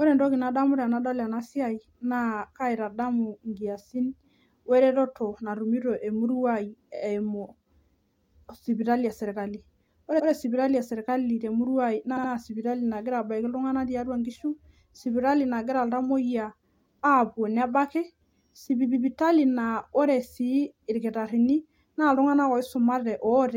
Ore entoki nadamu tenadol enasiai naa kaitadamu nkiasin wereteto natumito emurua ai eimu sipitali esirkali . Ore sipitali esirkali temurua ai na sipitali nagira abaiki iltunganak tiatua inkishu , sipitali nagira iltamoyiak apuo nebaki , sipitali naa ore sii irkitarini naa iltunganak oisumate oota